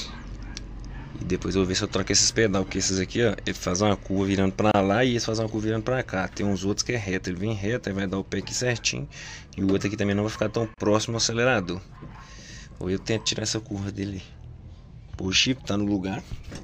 E depois eu vou ver se eu troco esses pedal, porque esses aqui, ó, ele faz uma curva virando pra lá e esse faz uma curva virando pra cá. Tem uns outros que é reto, ele vem reto, aí vai dar o pé aqui certinho. E o outro aqui também não vai ficar tão próximo ao acelerador. Ou eu tento tirar essa curva dele. O chip tá no lugar.